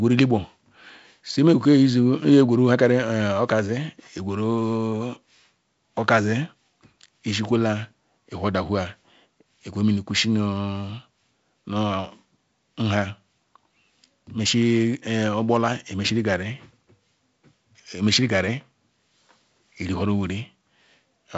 eligbor imeh keh a-use-u ikuru nhe kami okazi igweru okazi ishe kwela ihuoda huo egweru mini nu nu nhan imeshi ogborla imeshiri garri iri huorowuri.